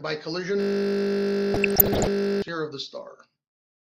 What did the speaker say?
by collision-induced atmosphere of the star.